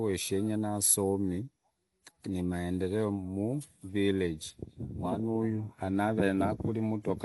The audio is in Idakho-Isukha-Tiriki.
weshenye naasomi ni maendeleo mu village, mwanoyu kari niva navere nudoria,